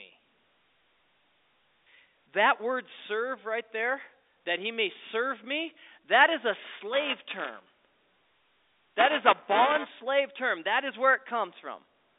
me. That word serve right there that he may serve me, that is a slave term. That is a bond slave term. That is where it comes from,